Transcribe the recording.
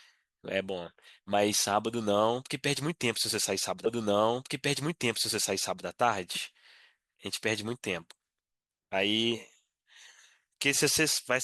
é bom. Mas sábado não, porque perde muito tempo se você sair sábado à tarde. A gente perde muito tempo. Aí Porque se você vai